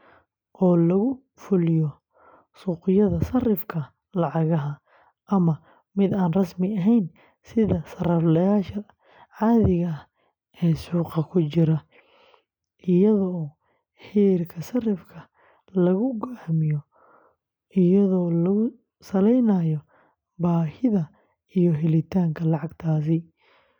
oo lagu fuliyo suuqyada sarrifka lacagaha ama mid aan rasmi ahayn sida sarifleyaasha caadiga ah ee suuqa ku jira, iyadoo heerka sarrifka lagu go'aamiyo iyadoo lagu salaynayo baahida iyo helitaanka lacagtaasi.